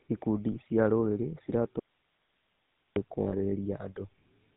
Ikundi cia rũrĩrĩ ciratũmĩra kũarĩria andũ.